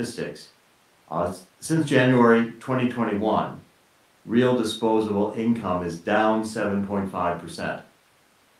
statistics. Uh, since January 2021, real disposable income is down 7.5%.